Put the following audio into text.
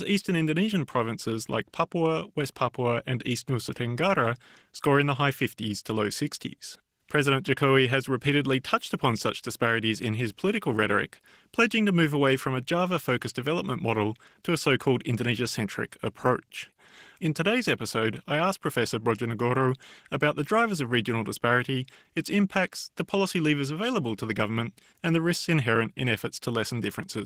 eastern Indonesian provinces like Papua, West Papua, and East Nusa Tenggara score in the high 50s to low 60s. President Jokowi has repeatedly touched upon such disparities in his political rhetoric, pledging to move away from a Java focused development model to a so called Indonesia centric approach. In today's episode, I asked Professor Brodjonegoro about the drivers of regional disparity, its impacts, the policy levers available to the government, and the risks inherent in efforts to lessen differences